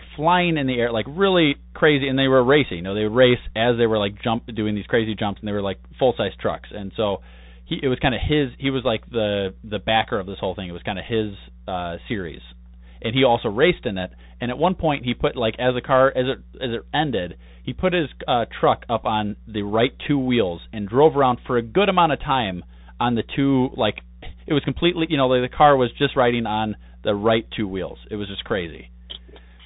flying in the air, like really crazy, and they were racing. You know, they would race as they were like jump doing these crazy jumps, and they were like full size trucks. And so he, it was kind of his. He was like the the backer of this whole thing. It was kind of his uh, series and he also raced in it. And at one point, he put like as the car as it as it ended, he put his uh, truck up on the right two wheels and drove around for a good amount of time on the two like it was completely you know the, the car was just riding on the right two wheels. It was just crazy.